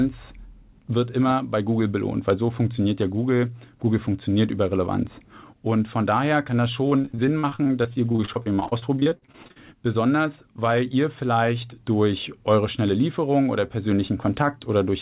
wird immer bei Google belohnt, weil so funktioniert ja Google. Google funktioniert über Relevanz. Und von daher kann das schon Sinn machen, dass ihr Google Shopping mal ausprobiert. Besonders, weil ihr vielleicht durch eure schnelle Lieferung oder persönlichen Kontakt oder durch